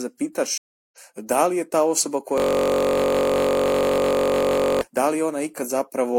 zapitaš da li je ta osoba koja da li je ona ikad zapravo